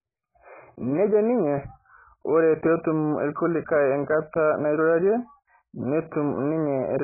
Nejo ninye ore peetum irkulikae enkata nairurare netim ninye